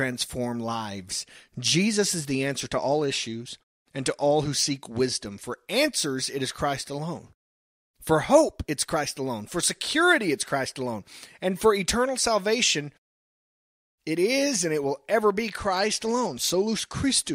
transform lives. Jesus is the answer to all issues and to all who seek wisdom. For answers, it is Christ alone. For hope, it's Christ alone. For security, it's Christ alone. And for eternal salvation, it is and it will ever be Christ alone, solus Christus.